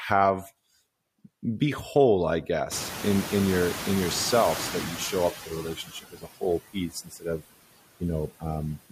have be whole, I guess, in in your in yourself so that you show up to the relationship as a whole piece instead of, you know, um,